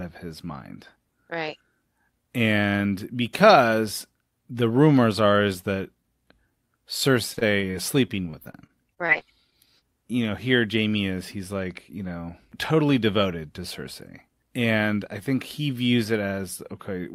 of his mind Right. And because the rumors are is that Cersei is sleeping with them. Right. You know, here Jaime is, he's like, you know, totally devoted to Cersei. And I think he views it as, okay,